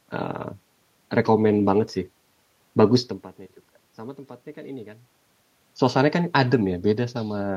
eh rekomen banget sih. Bagus tempatnya juga. Sama tempatnya kan ini kan, suasananya kan adem ya, beda sama